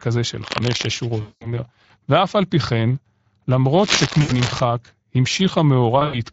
כזה של חמש-שש שורות אומר. ואף על פי כן, למרות שכמו נמחק, המשיך המאורע